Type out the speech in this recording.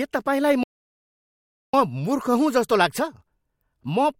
तपाईँलाई म मूर्ख हुँ जस्तो लाग्छ? म